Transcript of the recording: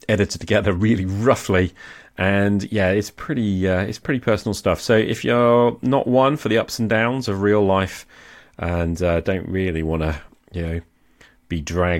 edited together really roughly. And yeah, it's pretty, uh, it's pretty personal stuff. So if you're not one for the ups and downs of real life, and uh, don't really want to, you know, be dragged